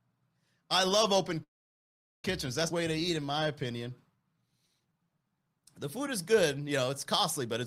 I love open kitchens. That's way to eat, in my opinion. The food is good. You know, it's costly, but it's